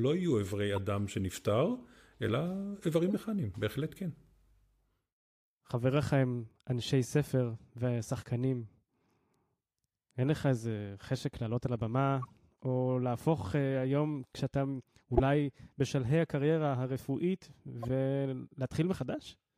לא יהיו איברי אדם שנפטר, אלא איברים מכניים, בהחלט כן. חבריך הם אנשי ספר ושחקנים. אין לך איזה חשק לעלות על הבמה, או להפוך אה, היום, כשאתה אולי בשלהי הקריירה הרפואית, ולהתחיל מחדש?